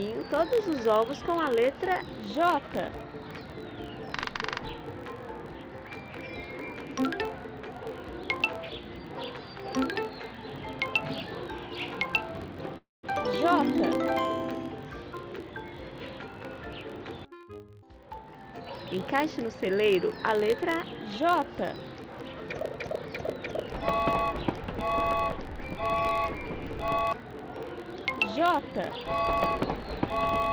ninho todos os ovos com a letra J. J. Encaixe no celeiro a letra J. J, Jota.